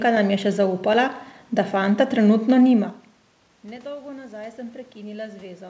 nam je še zaupala, da fanta trenutno nima: "Ne dolgo nazaj sem prekinila zvezo.